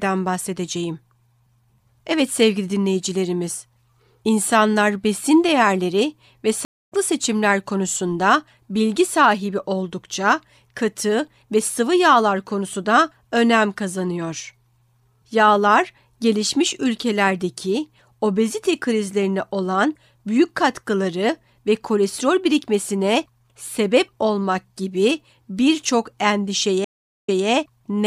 bahsedeceğim. Evet sevgili dinleyicilerimiz, insanlar besin değerleri ve sağlıklı seçimler konusunda bilgi sahibi oldukça katı ve sıvı yağlar konusu da önem kazanıyor. Yağlar gelişmiş ülkelerdeki obezite krizlerine olan büyük katkıları ve kolesterol birikmesine sebep olmak gibi birçok endişeye